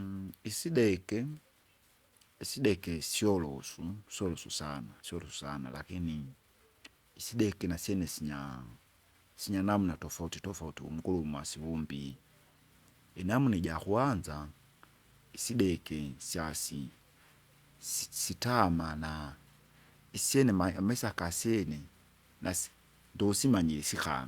isideke, isideke syolosu, syolosu sana syolosu sana lakini, isideke nasyene sinya sinyanamna tofauti tofauti uvunguruma sivombie, inamna ijakwanza, isideke syasi, si- sitama na, isyene mai- amaisa kasyene, nasi ndosimanye sikana,